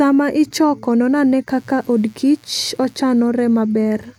Sama ichoko non ane kaka odkich ochanore maber.